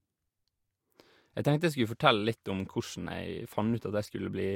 Jeg tenkte jeg skulle fortelle litt om kossen jeg fant ut at jeg skulle bli